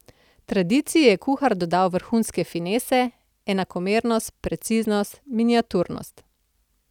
Tradiciji je kuhar dodal vrhunske finese, enakomernost, preciznost, miniaturnost.